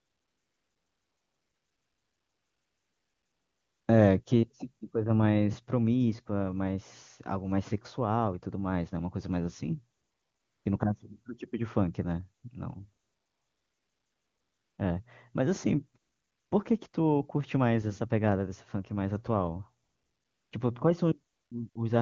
É, que assim, coisa mais promíscua, mais, algo mais sexual e tudo mais, né? Uma coisa mais assim? Que no caso é outro tipo de funk, né? Não. É. Mas assim, por que que tu curte mais essa pegada desse funk mais atual? Tipo, quais são os